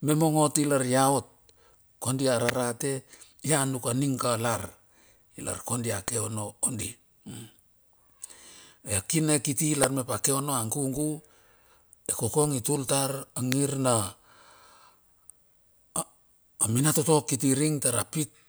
Me mong ot ilar ia ot kondi ararate. Ia nuk a ning ka lar. Ilar kondi a kekeono kondi. A kine kitilar mepake ono a gugu ekokong i tul tar angir na mianatoto kiti ring tara pit